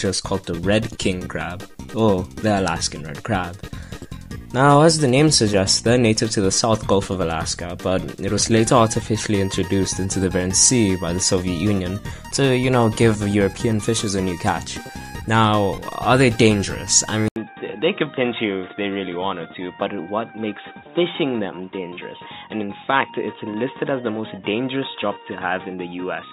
is called the red king crab. or oh, the Alaskan red crab. Now, as the name suggests, they're native to the South Gulf of Alaska, but it was later artificially introduced into the Barents Sea by the Soviet Union to, you know, give European fishers a new catch. Now, are they dangerous? I mean, they could pinch you if they really wanted to, but what makes fishing them dangerous? And in fact, it's listed as the most dangerous job to have in the US,